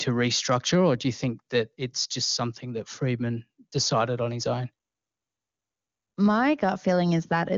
to restructure, or do you think that it's just something that Friedman decided on his own? my gut feeling is that